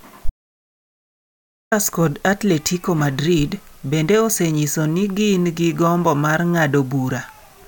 kod Atletico Madrid bende osenyiso ni gin gi gombo mar ng'ado bura.